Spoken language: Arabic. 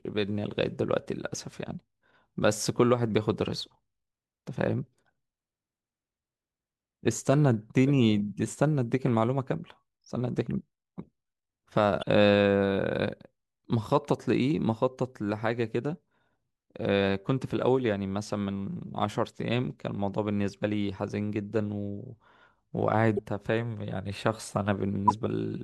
قبلني لغاية دلوقتي للأسف يعني بس كل واحد بياخد رزقه أنت فاهم استنى اديني استنى اديك المعلومة كاملة استنى اديك ف آه، مخطط لإيه مخطط لحاجة كده آه، كنت في الأول يعني مثلا من عشر أيام كان الموضوع بالنسبة لي حزين جدا و... وقاعد أنت فاهم يعني شخص أنا بالنسبة